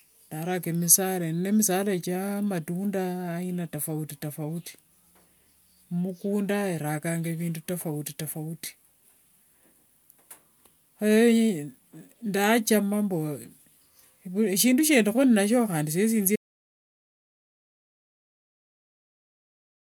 Ndaraka misala ethiama matunda aina tofauti tofauti. Mumukunda erakanga vindu tofauti tofauti. Khei ndachama mbu, shindu shindikho inasio handi siesi thie